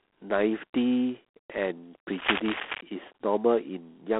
naivety and prejudice is normal in young